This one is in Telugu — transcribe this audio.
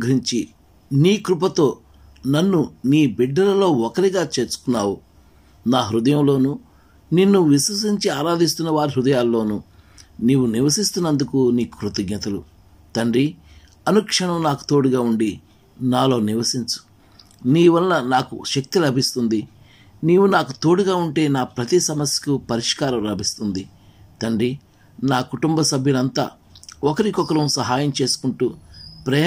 అనుగ్రహించి నీ కృపతో నన్ను నీ బిడ్డలలో ఒకరిగా చేర్చుకున్నావు నా హృదయంలోనూ నిన్ను విశ్వసించి ఆరాధిస్తున్న వారి హృదయాల్లోనూ నీవు నివసిస్తున్నందుకు నీ కృతజ్ఞతలు తండ్రి అనుక్షణం నాకు తోడుగా ఉండి నాలో నివసించు నీ వల్ల నాకు శక్తి లభిస్తుంది నీవు నాకు తోడుగా ఉంటే నా ప్రతి సమస్యకు పరిష్కారం లభిస్తుంది తండ్రి నా కుటుంబ సభ్యులంతా ఒకరికొకరం సహాయం చేసుకుంటూ